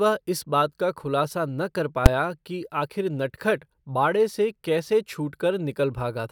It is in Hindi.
वह इस बात का खुलासा न कर पाया कि आखिर नटखट बाड़े से कैसे छूटकर निकल भागा